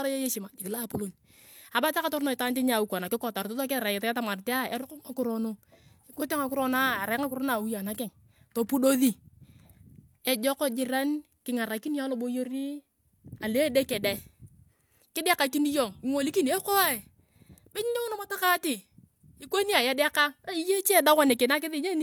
aria eishima jik loapolon aria takae torono itaan niawi kana kikotarit sua ketamarit eroko ngakiro nuku ikote ngakiro nukua aria ngakiro aui anakeng topudosi ejok jiran kingarakini iyong aloboyer aloedeke deng kidekakin iyong ingolikini ekoe be nyenyeuno bo takae ati ikoniai edekaa eyei echee dawa neke nakisi nyoni